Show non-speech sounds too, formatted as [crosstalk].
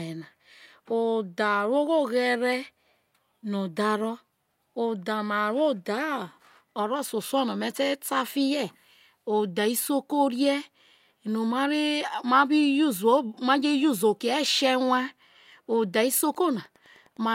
wo oghere no othat o̱ ro ma wo otha isoko no [hesitation] no ma je use evao oke anwa othat isoko na ma